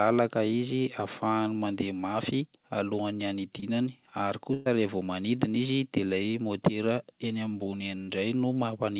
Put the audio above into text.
malalaka izy ahafahany mandeha mafy alohan'ny anidinany, ary kosa raha vao manidina izy de lay motera eny ambony eny indray no mampanidina